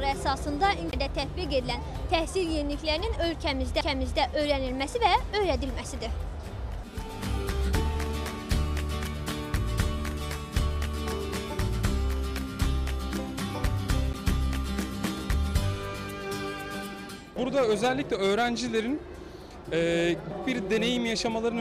əsasında ölkələrdə tətbiq edilən təhsil yeniliklərinin ölkəmizdə öyrənilməsi və öyrədilməsidir. Burada özellikle öğrencilerin e, bir deneyim yaşamalarını